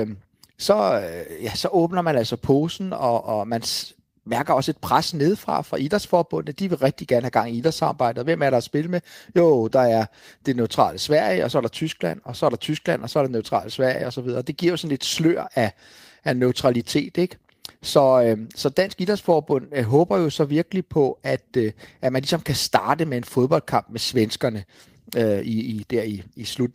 så, øh, ja, så åbner man altså posen, og, og man mærker også et pres nedefra fra idrætsforbundet. De vil rigtig gerne have gang i idrætsarbejdet. Hvem er der at spille med? Jo, der er det neutrale Sverige, og så er der Tyskland, og så er der Tyskland, og så er der neutrale Sverige osv. Det giver jo sådan lidt slør af, af neutralitet, ikke? Så, øh, så Dansk Idrætsforbund øh, håber jo så virkelig på, at, øh, at man ligesom kan starte med en fodboldkamp med svenskerne øh, i, i, der i, i slutningen